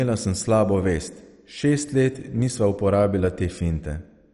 sem slabo vest, šest let nisva uporabila te finte.